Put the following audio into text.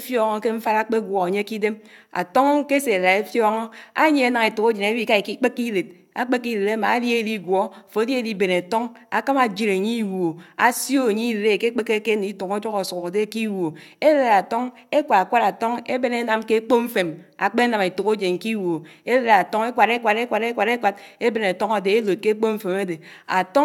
éffiómó ké mfád ákpégwò ányé ƙidém, áfóñ késélád éffiómó, ányié náhá éfókásén áwíká íkí kpiké íléd, ákpéke iled ámá áli aligwò áfò ali-alibén áfóñ ákámá ájéd ányé íwùò ásio ányé ired ékéipékéké né ítùñ ájógó ásùhù dé kwùò, élád áfóñ, ékwákwád áfóñ ébén énám ké ékpò-mfém ákpénám éfòkásén ƙwùò. élád áfòñ ékwád ékwád ékwád ékwád ékwád, ébén áfóñ ádé élòd ké ékpò-mfém ádé. Áfóñ